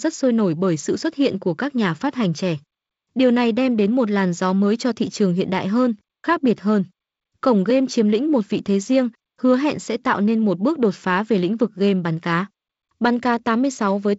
rất sôi nổi bởi sự xuất hiện của các nhà phát hành trẻ. Điều này đem đến một làn gió mới cho thị trường hiện đại hơn, khác biệt hơn. Cổng game chiếm lĩnh một vị thế riêng, hứa hẹn sẽ tạo nên một bước đột phá về lĩnh vực game bắn cá. Bắn cá 86 với